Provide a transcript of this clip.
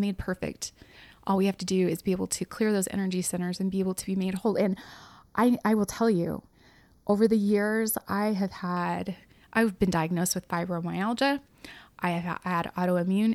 made perfect all we have to do is be able to clear those energy centers and be able to be made whole and i i will tell you over the years i have had i've been diagnosed with fibromyalgia i have had autoimmune